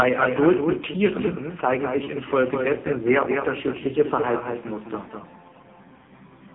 Bei adulten Tieren zeigen sich infolgedessen sehr unterschiedliche Verhaltensmuster.